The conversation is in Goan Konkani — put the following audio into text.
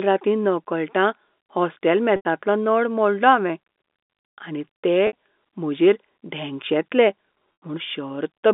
रातीं नकळटां हॉस्टेल मेसांतलो नळ मोडलो हांवें आनी ते म्हजेर धेंगशेतले म्हूण थर्त